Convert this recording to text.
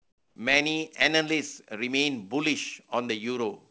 many analyst a remain bullish on the euro